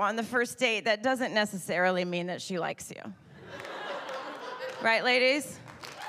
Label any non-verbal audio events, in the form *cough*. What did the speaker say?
on the first date, that doesn't necessarily mean that she likes you. *laughs* right, ladies?